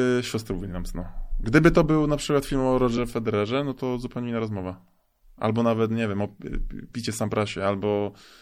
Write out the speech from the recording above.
siostry Williams, no. Gdyby to był na przykład film o Rogerze Federerze, no to zupełnie inna rozmowa. Albo nawet, nie wiem, o picie Samprasie, albo